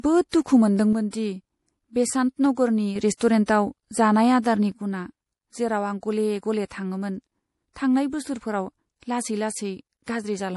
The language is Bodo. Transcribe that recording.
जोबोद दुखु मोन्दोंमोन दि बेसान्त नगरनि रेस्टुरेन्टआव जानाय आदारनि गुना, जेराव आं गले गले थाङोमोन, थांनाय बोसोरफोराव लासै लासै गाज्रि